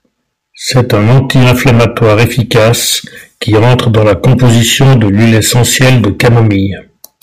C'est un anti-inflammatoire efficace qui entre dans la composition de l'huile essentielle de camomille.